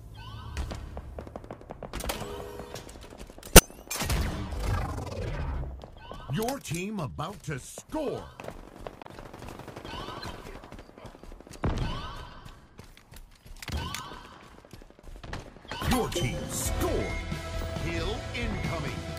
Your team about to score. Your team score. Kill incoming.